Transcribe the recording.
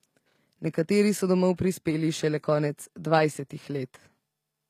Nekateri so domov prispeli šele konec dvajsetih let.